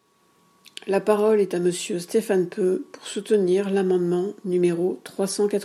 La parole est à Monsieur Stéphane Peu, pour soutenir l’amendement numéro trois cent